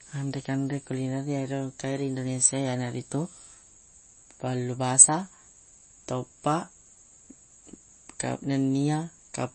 Anre-kanre kuliner yaro engka e ri indonesia yanaritu pallubasa toppaq ka- nennia